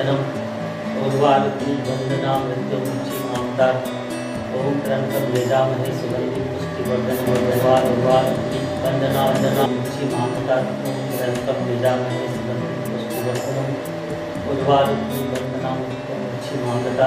भगवानी वंदना मृत्युमुची मामदार ओम क्रंकम यजामहे सुगंधि पुष्टिवर्धन भगवानी वंदना मृत्युमुची मामदार ओम क्रंकम यजामहे सुगंधि पुष्टिवर्धन उद्वारुकी वंदना मृत्युमुची मामदार